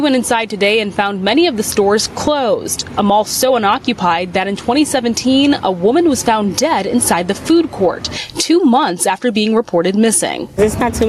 went inside today and found many of the stores closed. A mall so unoccupied that in 2017, a woman was found dead inside the food court, two months after being reported missing. There's not too